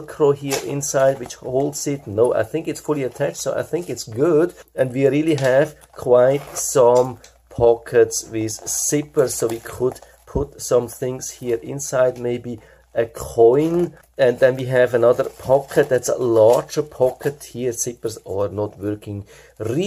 velcro here inside which holds it no I think it's fully attached so I think it's good and we really have quite some pockets with zippers so we could put some things here inside maybe a coin and then we have another pocket that's a larger pocket here zippers are not working really